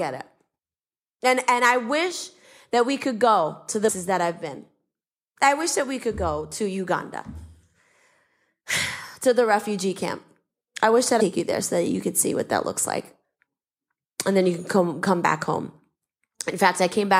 get it. And and I wish that we could go to the places that I've been. I wish that we could go to Uganda. To the refugee camp. I wish that take you there so that you could see what that looks like. And then you can come come back home in fact, I came back